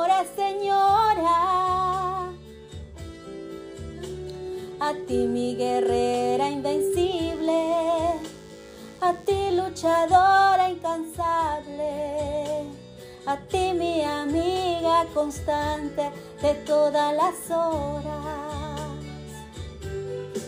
señora. A ti mi guerrera invencible, a ti luchadora incansable a ti mi amiga constante de todas las horas.